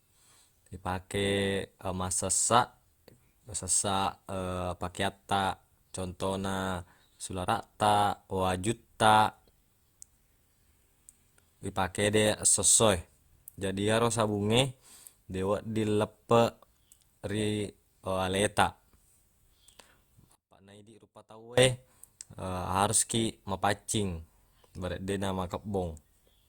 ipake massessaq sessaq pakeattaq contona sularaq taq wajuttaq ripakede essosso e jadi yero sabungnge deq wedding leppeq ri aletaq apaq na idi rupa tauwe harus kiq mappaccing bareq deq namakebbong.